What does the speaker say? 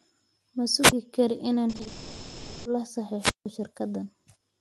Ma sugi karo inaan la saxiixdo shirkaddan.